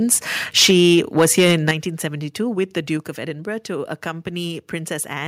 She was here in 1972 with the Duke of Edinburgh to accompany Princess Anne,